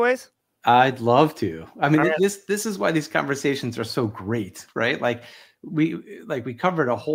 takeaways? I'd love to. I mean, right. this this is why these conversations are so great, right? Like we like we covered a